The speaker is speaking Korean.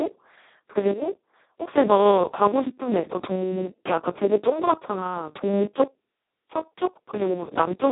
그리고 혹시 너 가고 싶은 데 있어? 동 이렇게 아까 제주 동그랗잖아 동쪽 서쪽 그리고 남쪽